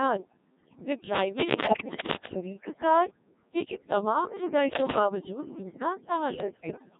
خیال ز ڈراییونگ لایسنسک طریقہٕ کار ہیٚکہ تمام ہدایتو باوجود یوتاہ سہل ٲستھ۔